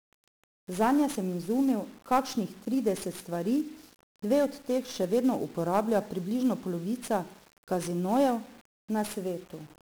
Zanje sem izumil kakšnih trideset stvari, dve od teh še vedno uporablja približno polovica kazinojev na svetu.